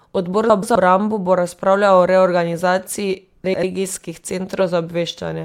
Odbor za obrambo bo razpravljal o reorganizaciji regijskih centrov za obveščanje.